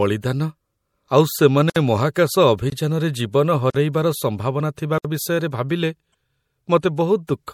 ବଳିଦାନ ଆଉ ସେମାନେ ମହାକାଶ ଅଭିଯାନରେ ଜୀବନ ହରେଇବାର ସମ୍ଭାବନା ଥିବା ବିଷୟରେ ଭାବିଲେ ମତେ ବହୁତ ଦୁଃଖ